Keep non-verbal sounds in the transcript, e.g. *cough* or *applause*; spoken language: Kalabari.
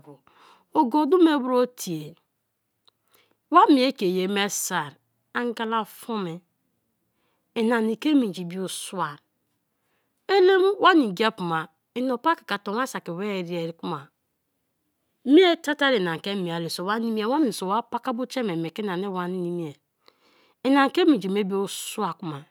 ogu-odu me bro tie? Wa mie ke ye me soar angala don me, en ani ke minji bio sua, elem wanangiapu ma ina poo a ka ka tonwa saki wa *unintelligible* mie tatari en ani ke mie-ye so wa nimia, wana so wa paka bo tre me mi keni ani wa nimie, ani ke minji me bio sua kuma.